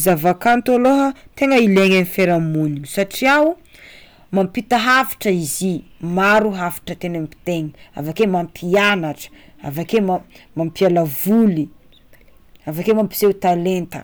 zavakanto aloha tegna iliaigny amy fiarahamoniny, mampita hafatra izy io, maro hafatra tiagny hampitaigny avakeo mampianatra avakeo mamp- mampiala voly avakeo mampiseo talenta.